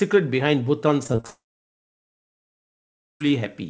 secret behind Bhutan's success truly happy